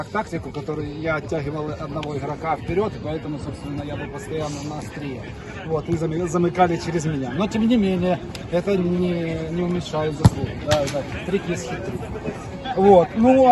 тактику, который я оттягивал одного игрока вперед, и поэтому, собственно, я был постоянно на острие. Вот, и замыкали через меня. Но, тем не менее, это не, не уменьшает заслугу. Да, да, трики с хитры. Вот. Ну,